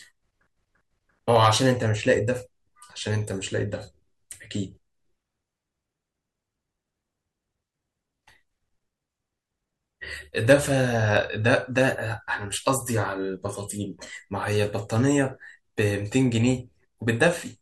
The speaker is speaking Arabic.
هو عشان انت مش لاقي الدفى عشان انت مش لاقي الدفى اكيد ده ف ده ده انا مش قصدي على البطاطين ما هي البطانيه ب 200 جنيه وبتدفي